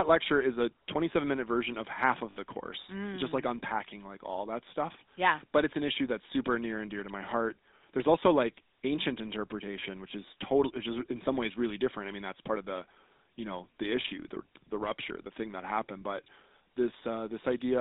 lecture is a 27 minute version of half of the course, mm. just like unpacking like all that stuff. Yeah. But it's an issue that's super near and dear to my heart. There's also like ancient interpretation, which is total, which is in some ways really different. I mean, that's part of the, you know, the issue, the the rupture, the thing that happened. But this uh, this idea